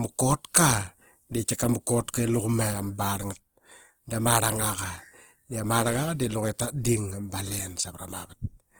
ama kotka de tika ama kotka i laqu mema barl ngat. Dap arlangraqa de luqe tatding ama balen savrama vat